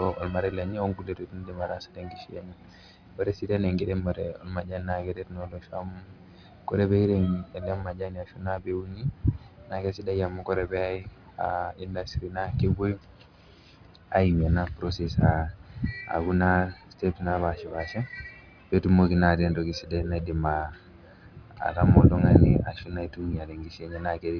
olmarei lenye onkulie tokiting naidim ataasa tenkishui enye oree sii tenaenkiremore olmajani naa keret naa olosho amu koree peiremi ele majani ashuu peuni naa kesidai amuu ore peekesi naakepoi aimie ena process aku naa stage napaashapaasha peetumokii naa ataa entoki sidai naidim atama oltungani ashuu naa aitumia tenkishui enye na